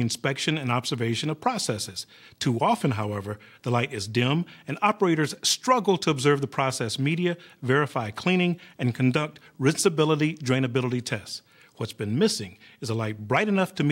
inspection and observation of processes. Too often, however, the light is dim and operators struggle to observe the process media, verify cleaning, and conduct rinsability, drainability tests. What's been missing is a light bright enough to